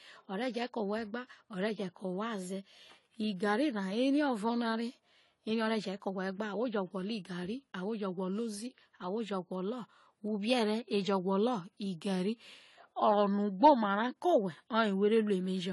re ke ohu egiza o re je ke owhe aze igari na ere ovona re ahwo jo a gwolo igari ahwo ozi ahwo jo gwolo ubere igeri o no ugbo mara ke owhe oye who re re oye me rue